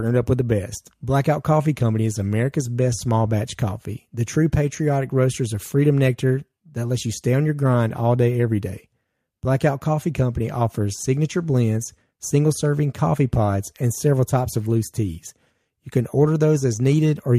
up with the best. Blackout Coffee Company is America's best small batch coffee. The true patriotic roasters of freedom nectar that lets you stay on your grind all day every day. Blackout Coffee Company offers signature blends, single serving coffee pods, and several types of loose teas. You can order those as needed or you